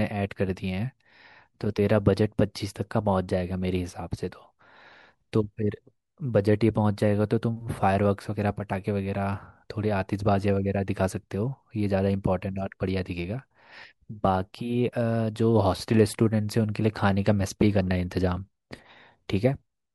add कर दिए हैं तो तेरा बजट पच्चीस तक का पहुंच जाएगा मेरे हिसाब से तो तो फिर बजट ये पहुंच जाएगा तो तुम फायरवर्क्स वगैरह पटाखे वगैरह थोड़ी आतिशबाजी वगैरह दिखा सकते हो ये ज़्यादा इंपॉर्टेंट और बढ़िया दिखेगा बाकी अ, जो हॉस्टल स्टूडेंट्स हैं उनके लिए खाने का मेस पे ही करना है इंतजाम ठीक है